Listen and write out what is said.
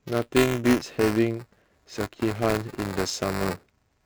nothing beats having Sekihan in the summer